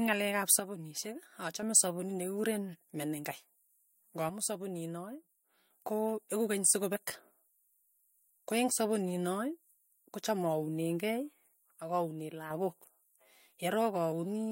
ng'alek ap sapunishyek, achame sapunit nekigureen menengai. Nga' amu sapuni noe, ko egu keny sokopek. Ko eng sopuni noe, kocham aune ng'ei ak aune lagook. Yerook auni